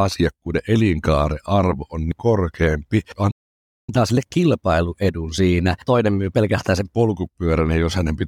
asiakkuuden elinkaari-arvo on korkeampi, antaa sille kilpailuedun siinä. Toinen myy pelkästään sen polkupyörän, ja jos hänen